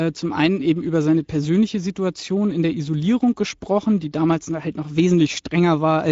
äh, zum einen eben über seine persönliche Situation in der Isolierung gesprochen, die damals halt noch wesentlich strenger war